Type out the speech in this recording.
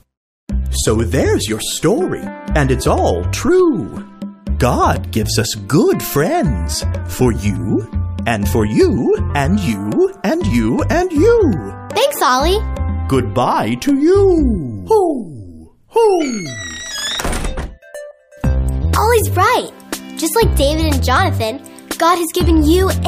So there's your story, and it's all true. God gives us good friends for you, and for you, and you, and you, and you. Thanks, Ollie. Goodbye to you. Ho, ho. Ollie's right. Just like David and Jonathan, God has given you